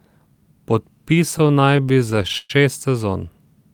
Podpisal naj bi za šest sezon.